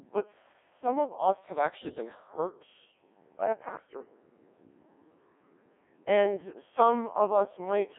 But some of us have actually been hurt by a pastor. And some of us might